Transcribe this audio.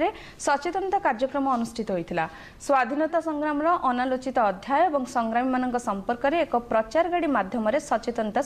ସଚେତନତା କାର୍ଯ୍ୟକ୍ରମ ଅନୁଷ୍ଠିତ ହୋଇଥିଲା ସ୍ୱାଧୀନତା ସଂଗ୍ରାମର ଅନାଲୋଚିତ ଅଧ୍ୟାୟ ଏବଂ ସଂଗ୍ରାମୀମାନଙ୍କ ସମ୍ପର୍କରେ ଏକ ପ୍ରଚାର ଗାଡ଼ି ମାଧ୍ୟମରେ ସଚେତନତା